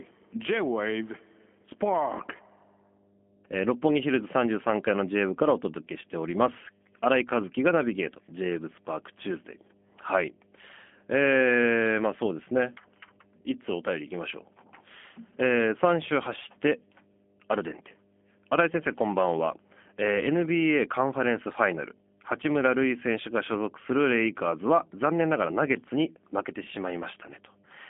J-Wave Spark、六本木ヒルズ33階の J-Wave からお届けしております新井和樹がナビゲート J-Wave スパークチューズデイはいえー、まあそうですね一つお便りいきましょう、えー、3週走ってアルデンテ新井先生こんばんは、えー、NBA カンファレンスファイナル八村塁選手が所属するレイカーズは残念ながらナゲッツに負けてしまいましたねと